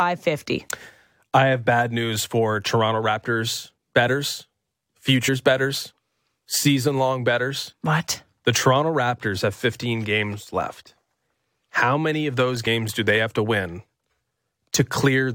550. I have bad news for Toronto Raptors betters, futures betters, season long betters. What? The Toronto Raptors have 15 games left. How many of those games do they have to win to clear